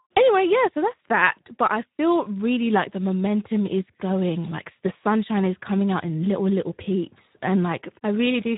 Anyway, yeah, so that's that. But I feel really like the momentum is going, like the sunshine is coming out in little, little peeps. And like, I really do